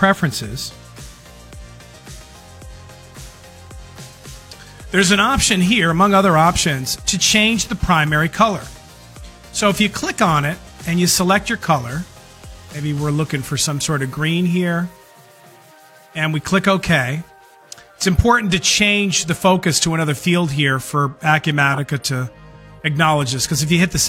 Preferences, There's an option here, among other options, to change the primary color. So if you click on it and you select your color, maybe we're looking for some sort of green here, and we click OK. It's important to change the focus to another field here for Acumatica to acknowledge this, because if you hit the